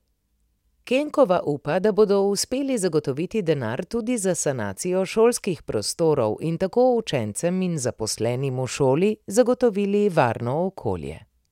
Kenkova upa, da bodo uspeli zagotoviti denar tudi za sanacijo šolskih prostorov in tako učencem in zaposlenim v šoli zagotovili varno okolje.